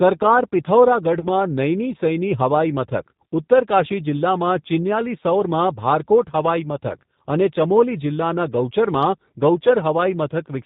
સરકાર પિથૌરાગઢમાં નૈની સૈની હવાઈ મથક, ઉત્તરકાશી જિલ્લામાં ચિન્યાલીસૌરમાં ભારકોટ હવાઈ મથક, અને ચમોલી જિલ્લાના ગૌચરમાં ગૌચર હવાઈ મથક